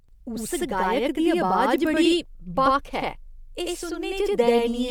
उस गायक दी अबाज बड़ी बक्ख ऐ। एह् सुनने च दयनीय